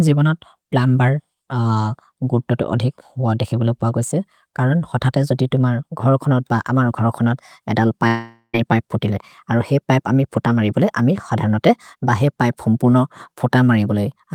जिबोनत् प्लम्बर् गुर्तो तो अधिक् हुअ देखेबुलो पागोसे। करन् होतते जोदि तु मर् घरखनत् ब अमर् घरखनत् मेतल् पिपे पने पिपे फोतिले। अरो हे पिपे अमि फोतमरि बोले अमि होतनते। भ हे पिपे फोम्पुनो फोतमरि बोले